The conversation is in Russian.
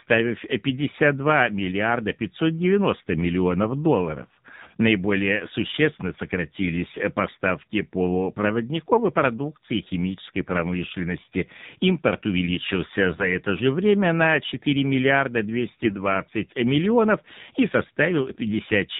составив 52 миллиарда 590 миллионов долларов. Наиболее существенно сократились поставки полупроводниковой продукции химической промышленности. Импорт увеличился за это же время на 4 миллиарда 220 миллионов и составил 54